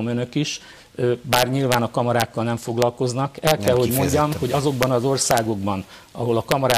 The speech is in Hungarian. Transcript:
önök is, bár nyilván a kamarákkal nem foglalkoznak. El kell, nem hogy mondjam, hogy azokban az országokban, ahol a kamarát